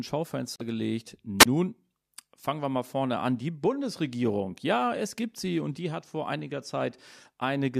Schaufenster gelegt? Nun, fangen wir mal vorne an. Die Bundesregierung, ja, es gibt sie und die hat vor einiger Zeit eine